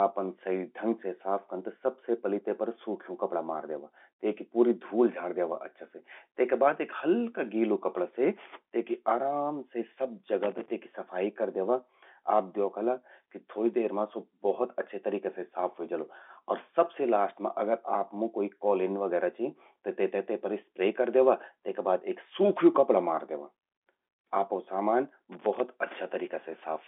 आपन सही ढंग से साफ कन त सबसे पलि ते पर सूख्यूं कपड़ा मार द्यावा। तेकि पूरी धूल झाड़ द्यवा अच्छा से। तेका बाद एक हल्कू गीला कपड़ा से तेकी आराम से सब जगा बे तेकी सफाई करि द्यावा। आप द्योखला कि थोड़ि देर मां स्वो भौत अच्छा तरिका से साफ ह्वे जलु। और सबसे लास्ट मां अगर आपमूं कोई कॉलिन वगैरह चि, त तेते ते पर स्प्रे करि द्यवा। तेका बाद एक सूख्यूं कपड़ा मार द्यवा। आपो सामान भौत अच्छा तरिका से साफ